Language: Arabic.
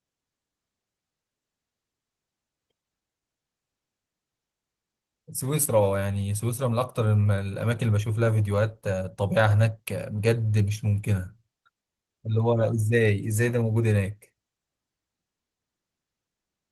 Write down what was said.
سويسرا يعني سويسرا من أكتر الم- الأماكن اللي بشوف لها فيديوهات آه، الطبيعة هناك آه، بجد مش ممكنة اللي هو ازاي ازاي ده موجود هناك